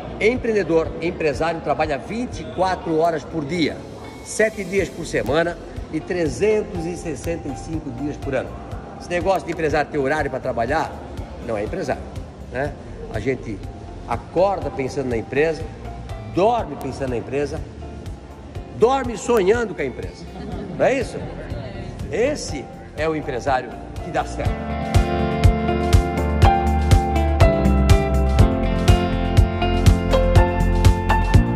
Empreendedor, empresário, trabalha 24 horas por dia, 7 dias por semana, e 365 dias por ano. Esse negócio de empresário ter horário para trabalhar não é empresário. Né? A gente acorda pensando na empresa, dorme pensando na empresa, dorme sonhando com a empresa. Não é isso? Esse é o empresário que dá certo.